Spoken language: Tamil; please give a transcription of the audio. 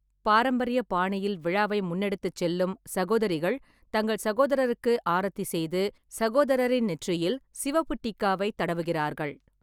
பாரம்பரிய பாணியில் விழாவை முன்னெடுத்துச் செல்லும், சகோதரிகள் தங்கள் சகோதரருக்கு ஆரத்தி செய்து, சகோதரரின் நெற்றியில் சிவப்பு டிக்காவை தடவுகிறார்கள்.